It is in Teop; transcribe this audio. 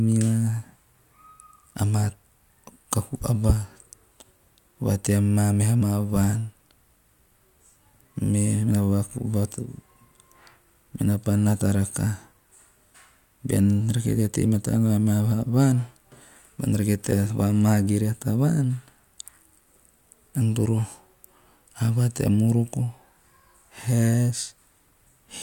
mea kaku aba va tea maa meha vaan. Mena pa pa nata rakaha. Bean rake tea tei mea tavaan va tea maa meha vaan, bean rakee tea va mage ria tavaan, ean toro aba va tea moroko, haes,